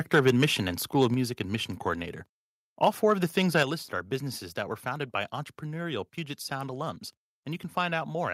Director of Admission and School of Music Admission Coordinator. All four of the things I listed are businesses that were founded by entrepreneurial Puget Sound alums, and you can find out more